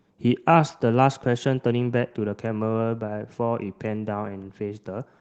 he asks the last question turning back to the camera before it pan down and face the